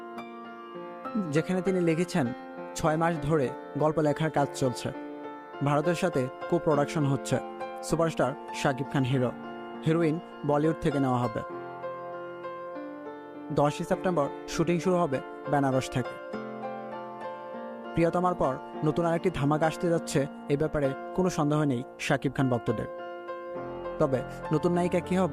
যেখানে তিনি লিখেছেন ছয় মাস ধরে গল্প লেখার কাজ চলছে ভারতের সাথে কো প্রোডাকশন হচ্ছে superstar Shakib Khan hero heroine Bollywood থেকে নেওয়া হবে দশই সেপ্টেম্বর শুটিং শুরু হবে বেনারস থেকে প্রিয়তমার পর নতুন আরেকটি ধামাকা আসতে যাচ্ছে এ ব্যাপারে কোনো সন্দেহ নেই শাকিব খান ভক্তদের তবে নতুন নায়িকা কী হবে